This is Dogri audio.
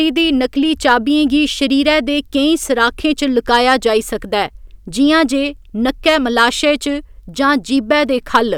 दी नकली चाबियें गी शरीरै दे केईं सराखें च लुकाया जाई सकदा ऐ, जि'यां जे नक्कै मलाशय च जां जीह्‌‌बै दे ख'ल्ल।